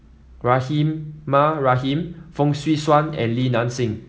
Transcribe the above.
Rahimah Rahim Fong Swee Suan and Li Nanxing